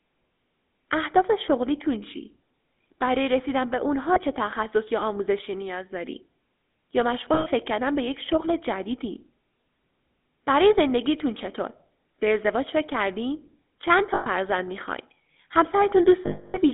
اهداف شغلیتون چی؟ برای رسیدن به اونها چه تخصص یا آموزشی نیاز داری؟ یا مشغول فکر کردن به یک شغل جدیدی؟ برای زندگیتون چطور؟ به ازدواج فکر کردین؟ چند تا فرزند میخواین؟ همسرتون دوست